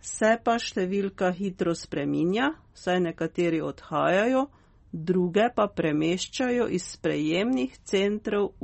Se pa številka hitro spreminja, saj nekateri odhajajo, druge pa premeščajo iz sprejemnih centrov